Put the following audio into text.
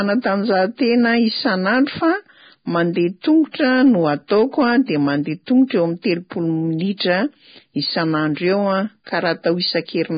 fantanjahantena isan'andro fa mandeha tongotra no ataoko a, de mandeha tongotra eo am'telopolo minitra isan'andro eo a, ka raha atao isan-kerinandro